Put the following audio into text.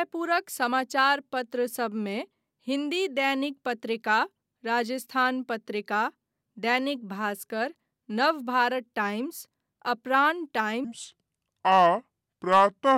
उदयपुरक समाचार पत्रसबमे हिन्दी दैनिक पत्रिका राजस्थान पत्रिका, दैनिक भास्कर, नवभारत टाइम्स, अपरांह टाइम्स आ